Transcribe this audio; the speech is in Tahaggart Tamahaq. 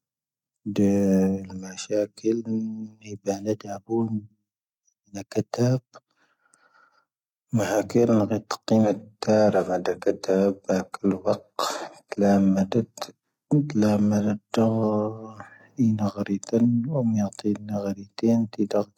ʻⴷⵉ ʻⴰⵍⵎⴰⵙⵀⴰⴽⵉⵍ ʻⵉⴱⴰⵀ ⵏⴰⴷ ʻⴰⴱⵓⵏ ʻⵉⵏⴰⵇⴰⵜāp. ʻⴰⴽⵉⵔ ⵏⴳⴰⵜ ⵇⵉ ⵎⴰⴷⴷāⵔ ⵎⴰⴷⴷⴰⴽⴰⵜāⴱāⴽ ⴰⵍ ⵡⴰⴽ. ʻⴳⵍⴰⵎⴰⴷⴰⴷ ʻⴰⴷⵍⴰⵎⴰⴷ ʻⴰⴷ ʻⵉⵏⴰⵇⴰⵔⵉⵜāⵏ. ʻⵡⴰⵎ ⵢⴰⴷ ʻⴰⴷ ʻⵉⵏⴰⵇⴰⵔⵉⵜāⵏ ʻⵜⵉⴷāⴽⴰⵜāⴱāⵜ.